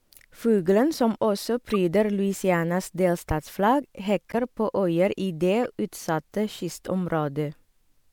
Fuglen, som også pryder Louisianas delstatsflagg, hekker på øyer i det utsatte kystområdet.